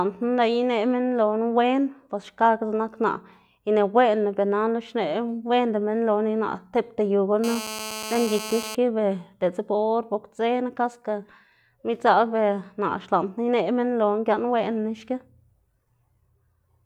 xlaꞌndná leꞌy ineꞌ minn loná wen bos xkakga x̱iꞌk nak naꞌ ineweꞌnná, ver nana xneꞌwenda minn loná nika naꞌ tipta yu gunu lën gikná xki ber diꞌltsa bo or bok dzena kaske lëꞌma idzaꞌl ber naꞌ xlaꞌndná ineꞌ minn loná giaꞌnweꞌnná xki.